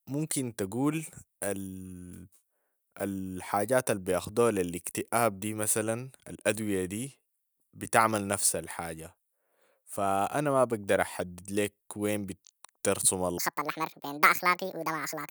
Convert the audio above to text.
ممكن تقول الحاجات البياخدوها للاكتئاب دي مثلا الادوية دي بتعمل نفس الحاجة، فانا ما بقدر احدد لك وين بترسم الخطة الأحمر بين ده أخلاقي و ده ما أخلاقي.